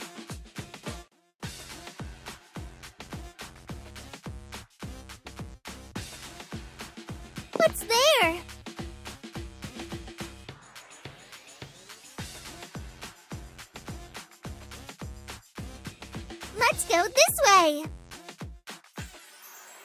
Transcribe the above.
Let's go this way!